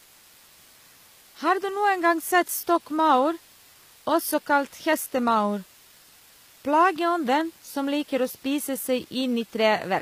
Har du noen gang sett stokkmaur, også kalt hestemaur, plageånden som liker å spise seg inn i treverket?